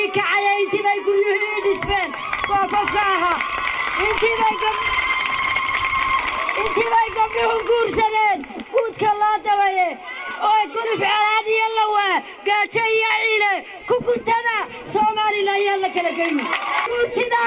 kacaya intiibay guryuhu ii dhisbeen goofafka ahaa intibay gabdhuhu guursadeen guudka loo dabaye oo guruf celaad iyo lawaa gaajo iyo ciile ku guntada soomaalilan yaan la kala geyni